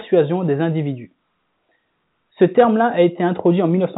persuasion des individus. Ce terme-là a été introduit en